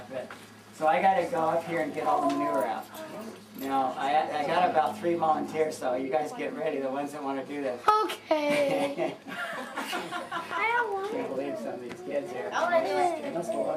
but so I got to go up here and get all the manure out. Now, I, I got about three volunteers, so you guys get ready, the ones that want to do this. Okay. I don't want to. can't believe some of these kids here. I want to do it. They must love